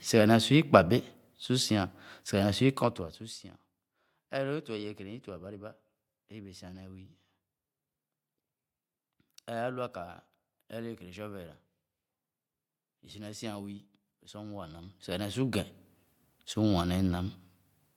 Sigha néé su ikpabe su si’an, sigha néé su ikɔn-tua su si’an. Ere lōō tua i’bēē kèrè i’tua bariba é i’bēē si’an nee wii, ēre a’lo’a ka’a, ere lóó ikèrè shovel ā, isu nee si’an wii ē sor wɔ-nam. Sigha néé su ghɛn su wɔ’an nee nam,